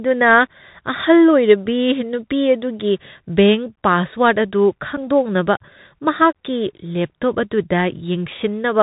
ꯑꯗꯨꯅ ꯑꯍꯜ ꯑꯣꯏꯔꯕꯤ ꯅꯨꯄꯤ ꯑꯗꯨꯒꯤ ꯕꯦꯡꯛ ꯄꯥꯁꯋꯔ꯭ꯗ ꯑꯗꯨ ꯈꯪꯗꯣꯛꯅꯕ ꯃꯍꯥꯛꯀꯤ ꯂꯦꯞꯇꯣꯞ ꯑꯗꯨꯗ ꯌꯦꯡꯁꯤꯟꯅꯕ